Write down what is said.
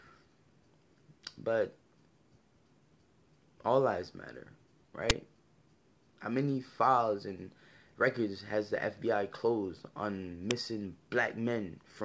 But all lives matter, right? How many files and records has the FBI closed on missing black men from